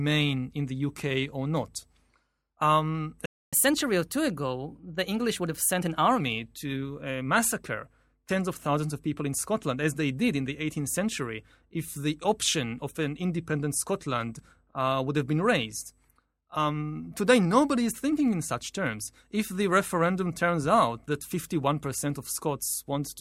remain in the UK or not. Um, a century or two ago, the English would have sent an army to uh, massacre tens of thousands of people in Scotland, as they did in the 18th century, if the option of an independent Scotland uh, would have been raised. Um, today, nobody is thinking in such terms. If the referendum turns out that 51% of Scots want